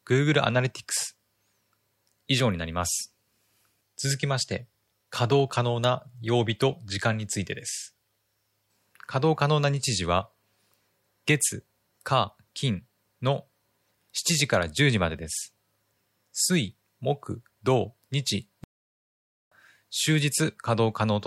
Google Analytics 以上になります。続きまして、稼働可能な曜日と時間についてです。稼働可能な日時は、月、火、金の7時から10時までです。水、木、土、日終日稼働可能と